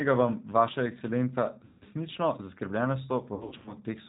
tega Vam, Vaša ekscelenca, resnično zaskrbljenostjo poročam o teh